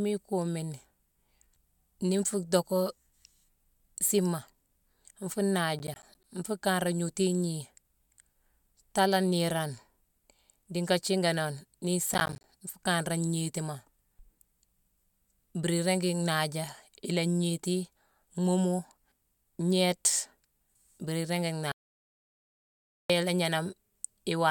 ikuumi ni, nii nfuu dhocka siima, nfuu naaja, nfuu kanré ignootu ignii taalane niirane dii nka thiinganane ni isaame, nfuu kanra ngniitima mbiri iringi nhaaja. Ila gniiti mhuumu, gnééte, mbiri iringi ila gnééname